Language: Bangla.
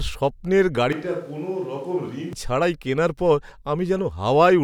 স্বপ্নের গাড়িটা কোনওরকম ঋণ ছাড়াই কেনার পর আমি যেন হাওয়ায়